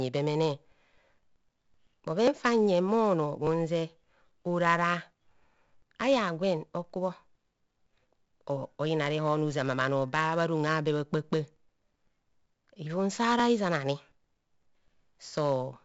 bemene bhoven fanye bhono bhunze ora ra aya gwen okubho o oyina rehonor ozama bhanor ba bharomba be bha kpa kpa hivun sara izanani so